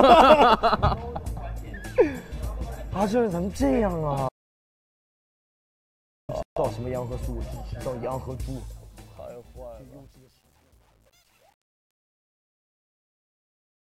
了。啊，这人怎么这样啊！知道什么杨和苏？我只知道杨和猪。太坏了！最优质的食材又快到切。咱们去